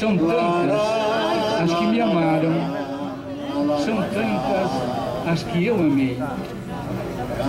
São tantas as que me amaram, são tantas as que eu amei.